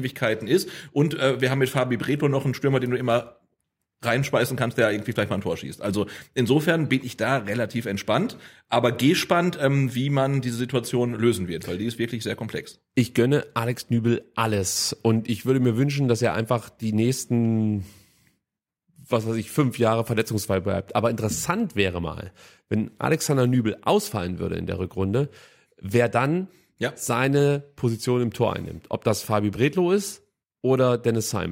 Ewigkeiten ist. Und äh, wir haben mit Fabi Breto noch einen Stürmer, den du immer reinspeisen kannst, der irgendwie vielleicht mal ein Tor schießt. Also insofern bin ich da relativ entspannt, aber gespannt, ähm, wie man diese Situation lösen wird, weil die ist wirklich sehr komplex. Ich gönne Alex Nübel alles und ich würde mir wünschen, dass er einfach die nächsten was weiß ich, fünf Jahre verletzungsfrei bleibt. Aber interessant wäre mal, wenn Alexander Nübel ausfallen würde in der Rückrunde, wer dann ja. seine Position im Tor einnimmt. Ob das Fabi Bredlo ist oder Dennis Simon,